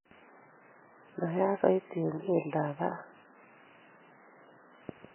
Naiyat soiti eng' keldab baraak